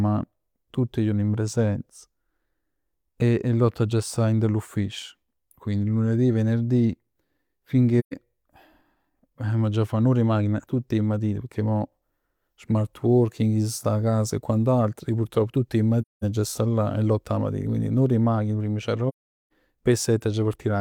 Tutt 'e juorn in presenza e 'e l'otto aggia sta dint 'a l'ufficio. Quindi lunedì, venerdì, finchè m'aggià fa n'ora 'e machina tutt 'e matine, pecchè mo smart working, chi si sta a cas e quant'altro. Ij purtroppo tutt 'e matine aggia sta là 'e l'otto 'a matin. Quindi n'ora 'e machina prima 'e c' arrivà. Poi 'e sette aggia partì da